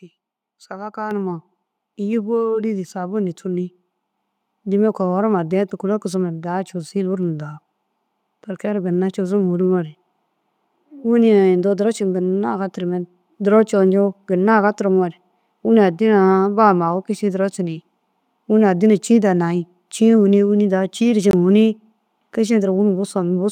saga kaa numa îyi bôli ru sabunu tûli. Dîima kogorum addiya tûkula kisimare daha cuzii hûrum daha ti kee ru ginna cuzum fûrumoore wîni ai indoo duro ciiŋa ginna aga tirimoore duro coo njuuwugi ginna aga turumoore wîni addi na bam kiši duro tunuyig. Wini addi na cîi daha nayig cîi daha ciŋa fûnig kîši duro wîni bu somi bu